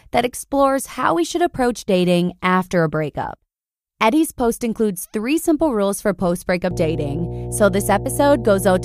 that explores how we should approach dating after a breakup. Eddie's post includes three simple rules for post breakup dating. So, this episode goes out